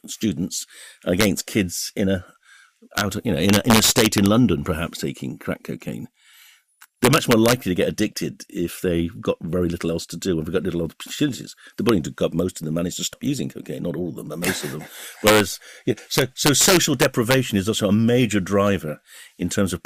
students against kids in a out you know in a in a state in London perhaps taking crack cocaine they're much more likely to get addicted if they've got very little else to do and we've got little opportunities. The bullying got most of them managed to stop using cocaine, not all of them, but most of them. Whereas, yeah, so so social deprivation is also a major driver in terms of